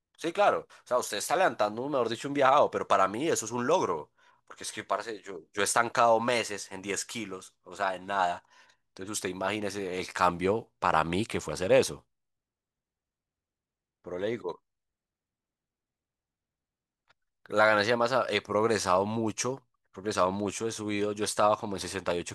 Sí, claro. O sea, usted está levantando, mejor dicho, un viajado, pero para mí eso es un logro. Porque es que, parce, yo, yo he estancado meses en 10 kilos, o sea, en nada. Entonces usted imagínese el cambio para mí que fue hacer eso. Pero le digo, la ganancia de masa, he progresado mucho, he progresado mucho, he subido. Yo estaba como en 68